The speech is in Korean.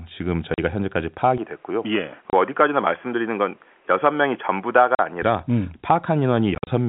지금 저희가 현재까지 파악이 됐고요. 예. 그리고 어디까지나 말씀드리는 건6 명이 전부 다가 아니라 음. 파악한 인원이 6